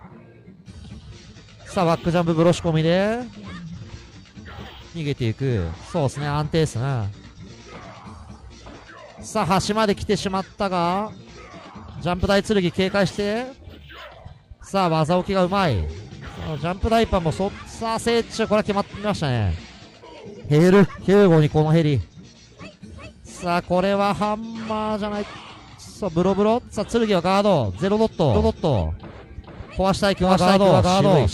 さあ、バックジャンプブロし込みで、逃げていく。そうですね、安定ですね。さあ、端まで来てしまったが、ジャンプ台剣警戒して、さあ、技置きがうまい。ジャンプダイパーもそ、っさあ、聖地、これは決まってきましたね。ヘル、ヒューゴにこのヘリ。さあ、これはハンマーじゃない。そう、ブロブロ。さあ、剣はガード。ゼロドット。壊したい空はガード。渋い。